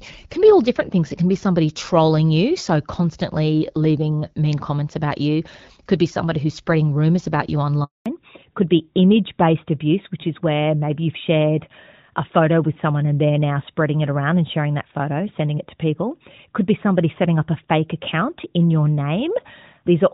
can be all different things. It can be somebody trolling you, so constantly leaving mean comments about you. Could be somebody who's spreading rumors about you online. Could be image based abuse, which is where maybe you've shared a photo with someone and they're now spreading it around and sharing that photo, sending it to people. Could be somebody setting up a fake account in your name. These are